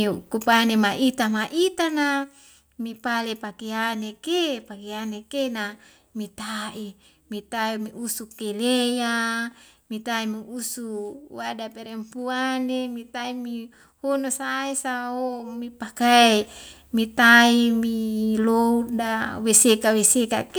kupane ma'ita ma'ita na mi pale pakiyaleke pakiyanekena mita'i mita'i me usuk tilea mitai ma'usu wada perempuan ne metain mi hono sae saho umipaka yai mitai mi louk da wesek ka wesek ka ke